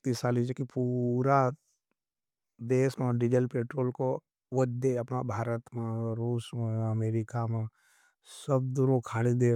साली चे कि पूरा देश में डिजाल, पेट्रोल को वद्धे अपना भारत में, रूस में, अमेरिका में, सब दूरों खाड़ी देश